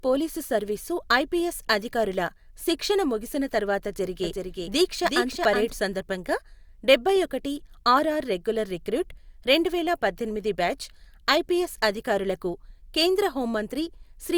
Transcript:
police service IPS అధికారుల శిక్షణ ముగిసిన తరువాత జరిగే దీక్షఅంత్ పరేడ్ సందర్బంగా డబ్బైఒకటి ఆర్ఆర్ రెగ్యులర్ రిక్రూట్, రెండువేల పద్దెనిమిది బ్యాచ్ ఐపిఎస్ అధికారులకు కేంద్ర హోమ్ మంత్రి శ్రీ